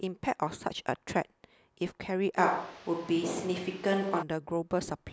impact of such a threat if carried out would be significant on the global supply